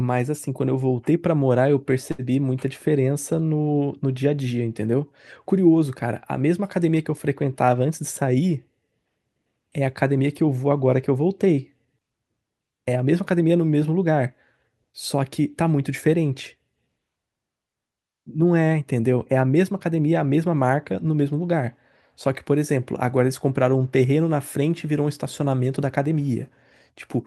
Mas, assim, quando eu voltei pra morar, eu percebi muita diferença no, no dia a dia, entendeu? Curioso, cara, a mesma academia que eu frequentava antes de sair é a academia que eu vou agora que eu voltei. É a mesma academia no mesmo lugar, só que tá muito diferente. Não é, entendeu? É a mesma academia, a mesma marca, no mesmo lugar. Só que, por exemplo, agora eles compraram um terreno na frente e virou um estacionamento da academia. Tipo,